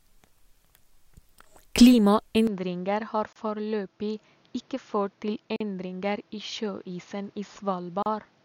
Klimaendringer har foreløpig ikke ført til endringer i sjøisen i Svalbard.